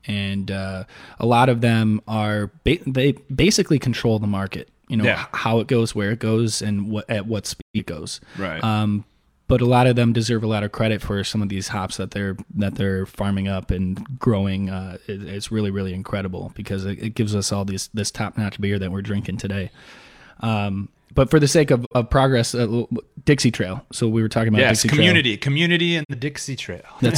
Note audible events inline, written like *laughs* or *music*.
and uh, a lot of them are ba- they basically control the market you know yeah. how it goes where it goes and what at what speed it goes right um, but a lot of them deserve a lot of credit for some of these hops that they're that they're farming up and growing. Uh, it, it's really really incredible because it, it gives us all these this top notch beer that we're drinking today. Um, but for the sake of, of progress, uh, Dixie Trail. So we were talking about yes, Dixie community, Trail. community, and Dixie Trail. *laughs* That's